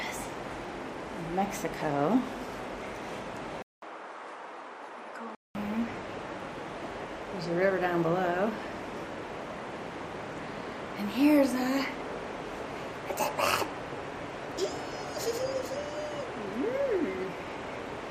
in Mexico. Pretty cool in here. There's a river down below. And here's a... What's that, Brad?